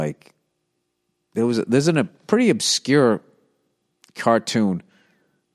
like there was there's a pretty obscure cartoon